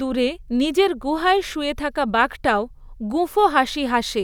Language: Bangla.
দূরে নিজের গুহায় শুয়ে থাকা বাঘটাও গুঁফো হাসি হাসে।